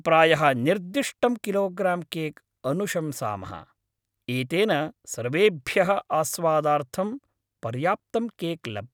प्रायः निर्दिष्टं kilogram cake अनुशंसामः, एतेन सर्वेभ्यः आस्वादार्थं पर्याप्तं केक्